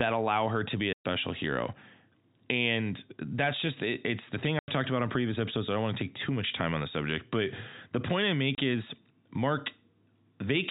that allow her to be a special hero. And that's just it, it's the thing talked about on previous episodes. So I don't want to take too much time on the subject, but the point I make is Mark they